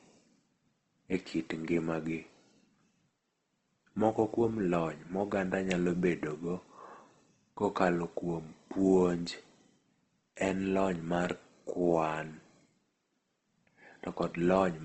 e kit ngima gi. Moko kuom lony ma oganda nyalo bedo go kokalo kuom puonj en lony mar kwan, to kod lony